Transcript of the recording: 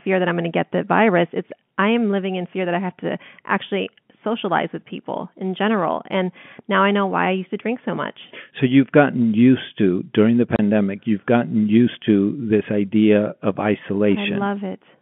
fear that I'm going to get the virus. It's I am living in fear that I have to actually socialize with people in general. And now I know why I used to drink so much. So you've gotten used to, during the pandemic, you've gotten used to this idea of isolation. I love it.